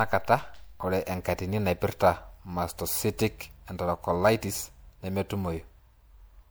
tenakata, ore enkatini naipirta mastocytic enterocolitis nemetumoyu.